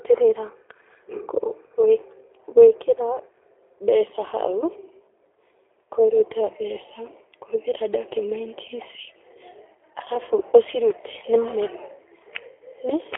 gwĩkĩra mbeca hau, kũruta mbeca kũhũthĩra document ici, arabu ũcirute.